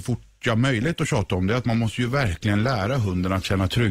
fort jag har möjlighet att tjata om det är att man måste ju verkligen lära hunden att känna trygghet